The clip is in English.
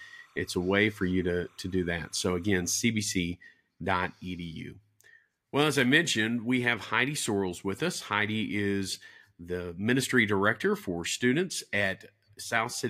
It's a way for you to, to do that. So, again, cbc.edu. Well, as I mentioned, we have Heidi Sorrells with us. Heidi is the ministry director for students at South City